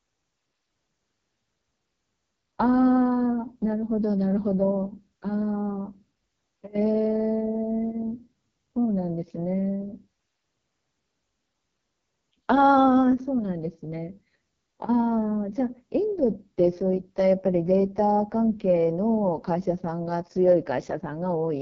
ああ、なるほど、なるほど。ああ、ええ、そうなんですね。ああ、そうなんですね。ああ、じゃあ、インドってそういったやっぱりデータ関係の会社さんが強い会社さんが多い